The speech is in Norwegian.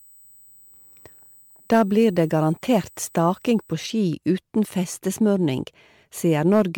Da blir det garantert staking på ski uten festesmurning, sier Norges